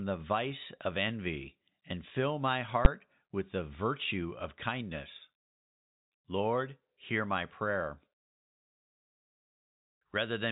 the vice of envy, and fill my heart with the virtue of kindness. Lord, hear my prayer. Rather than